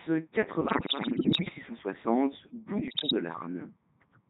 quatre-vingt-un mille six cent soixante Bout-du-Pont-de-Larn